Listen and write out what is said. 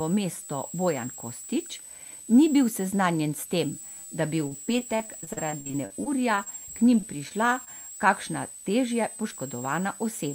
mesto Bojan Kostić ni bil seznanjen s tem, da bi v petek zaradi neurja k njim prišla kakšna težje poškodovana oseba.